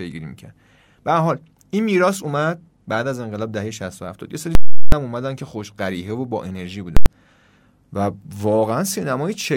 پیگیری میکن. به حال این میراث اومد بعد از انقلاب دهه 60 و 70 یه سری اومدن که خوش قریحه و با انرژی بودن و واقعا سینمای